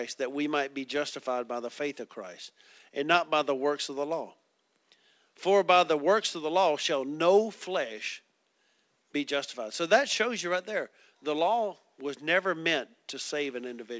that we might be justified by the faith of Christ and not by the works of the law. For by the works of the law shall no flesh be justified. So that shows you right there the law was never meant to save an individual.